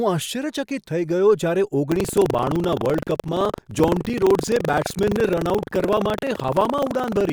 હું આશ્ચર્યચકિત થઈ ગયો જ્યારે ઓગણીસસો બાણુના વર્લ્ડ કપમાં જોન્ટી રોડ્સે બેટ્સમેનને રન આઉટ કરવા માટે હવામાં ઉડાન ભરી.